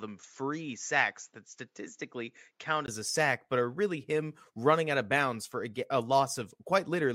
them free sacks that statistically count as a sack, but are really him running out of bounds for a, a loss of quite literally